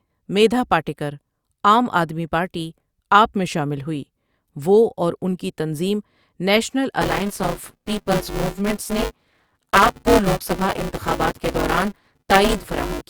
Medha Patkar Aam Aadmi party AAP میں شامل ہوئی وہ اور ان کی تنظیم national alliance of peoples movements نے عآپ کو لوک سبھا انتخابات کے دوران تائید فراہم کی